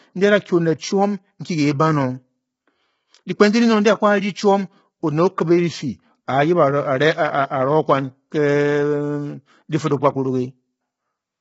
ndi dinong ene, dyikpen ndi di nong ndi a da kie oned chiom nki kei ban o, dyikpen ndi dunong ndi a kwu a-rdi chiom oned o-ki bè difii, ayib arò quan ke difid okpakpung e